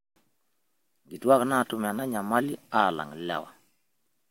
Nkituak naatum ena nyamali alng' ilewa.